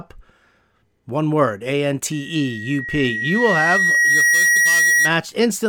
one word, A N T E U P, you will have your first deposit matched instantly